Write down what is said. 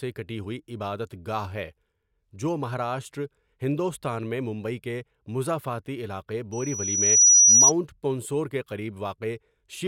سے کٹی ہوئی عبادت گاہ ہے جو مہاراشٹر، ہندوستان میں ممبئی کے مضافاتی علاقے بوریولی میں ماؤنٹ پونسور کے قریب واقع شیو